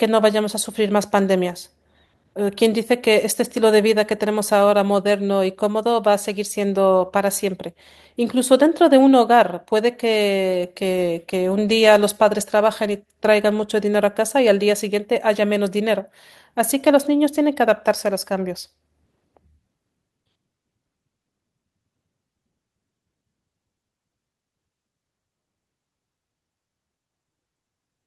que no vayamos a sufrir más pandemias? Eh, ¿Quién dice que este estilo de vida que tenemos ahora, moderno y cómodo, va a seguir siendo para siempre? Incluso dentro de un hogar, puede que, que- que un día los padres trabajen y traigan mucho dinero a casa y al día siguiente haya menos dinero. Así que los niños tienen que adaptarse a los cambios.